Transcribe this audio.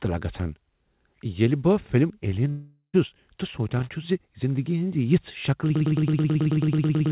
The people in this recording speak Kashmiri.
مبتلا گژھان ییٚلہ بہٕ فلم "ایلین" چھس تہٕ سوچان چھس زِ زندگی ہنز یژھ شکل